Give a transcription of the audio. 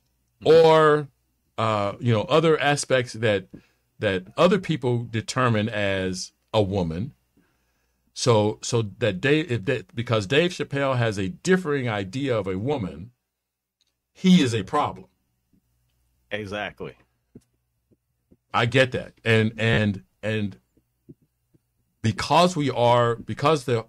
or uh, you know other aspects that that other people determine as a woman. So so that Dave if that, because Dave Chappelle has a differing idea of a woman, he is a problem. Exactly. I get that. And and and because we are because the